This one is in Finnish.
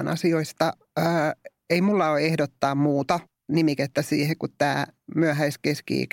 asioista. Ää, öö, ei mulla ole ehdottaa muuta nimikettä siihen kuin tämä myöhäiskeski-ikä.